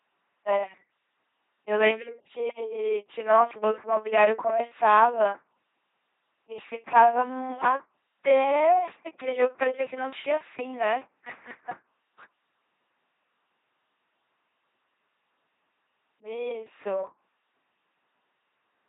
É. Eu lembro que, que, nossa, o banco imobiliário começava e ficava hum, até... Aquele jogo parecia que não tinha fim, né? Isso.